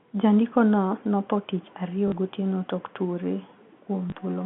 Jandiko no nothoo tich ariyo gotieno tok tuore kuom thuolo